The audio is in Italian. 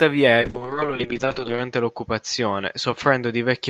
Tuttavia ebbe un ruolo limitato durante l'occupazione, soffrendo di vecchie